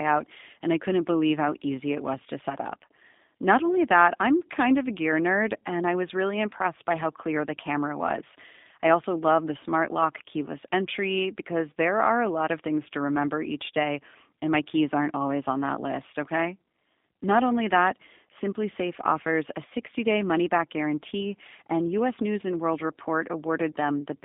out, and I couldn't believe how easy it was to set up. Not only that, I'm kind of a gear nerd, and I was really impressed by how clear the camera was. I also love the smart lock keyless entry because there are a lot of things to remember each day, and my keys aren't always on that list, okay? Not only that, SimpliSafe offers a 60-day money-back guarantee, and U.S. News and World Report awarded them the